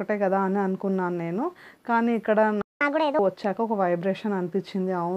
ఒకటే కదా అని అనుకున్నాను నేను కానీ ఇక్కడ నాకు కూడా ఏదో వచ్చాక ఒక వైబ్రేషన్ అనిపించింది అవును